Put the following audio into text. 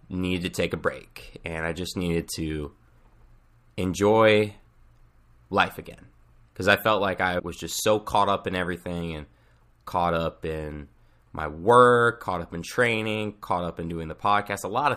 needed to take a break and I just needed to enjoy life again because I felt like I was just so caught up in everything and caught up in my work, caught up in training, caught up in doing the podcast, a lot of